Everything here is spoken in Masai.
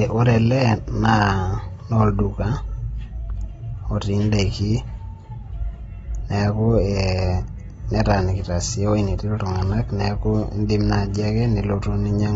Ore ele na olduka otii daikin, neeku, neetanikita sii eweji naati iltung'ana neeku idim naji ake nilotu